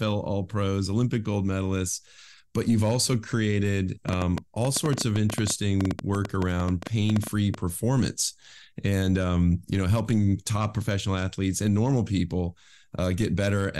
All Pros, Olympic gold medalists but you've also created um, all sorts of interesting work around pain-free performance and um, you know helping top professional athletes and normal people uh, get better